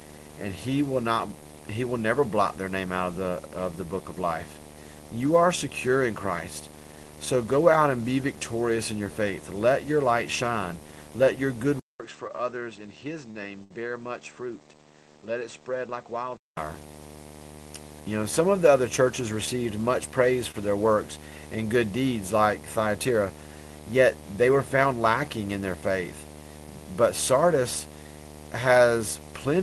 and he will not he will never blot their name out of the of the book of life. You are secure in Christ. So go out and be victorious in your faith. Let your light shine. Let your good works for others in his name bear much fruit. Let it spread like wildfire. You know, some of the other churches received much praise for their works and good deeds, like Thyatira, yet they were found lacking in their faith. But Sardis has plenty